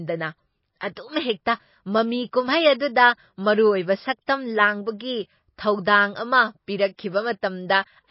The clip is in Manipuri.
ꯇꯧꯍꯟꯗꯅ ꯑꯗꯨꯝ ꯍꯦꯛꯇ ꯃꯃꯤ ꯀꯨꯝꯍꯩ ꯑꯗꯨꯗ ꯃꯔꯨꯑꯣꯏꯕ ꯁꯛꯇꯝ ꯂꯥꯡꯕꯒꯤ ꯊꯧꯗꯥꯡ ꯑꯗꯨ ꯄꯤꯔꯛꯈꯤꯕ ꯃꯇꯝꯗ